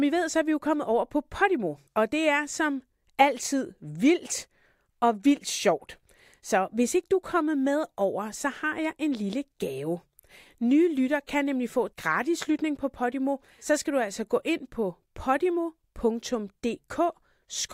I ved, så er vi jo kommet over på Podimo, og det er som altid vildt og vildt sjovt. Så hvis ikke du er kommet med over, så har jeg en lille gave. Nye lytter kan nemlig få et gratis lytning på Podimo, så skal du altså gå ind på podimo.dk